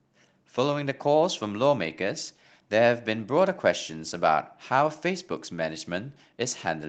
following the calls from lawmakers there have been broader questions about how Facebook's management is handling